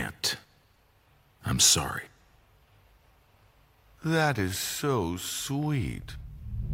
can't. I'm sorry. That is so sweet.